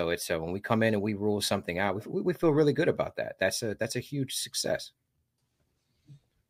it's so uh, when we come in and we rule something out, we, we feel really good about that. That's a that's a huge success.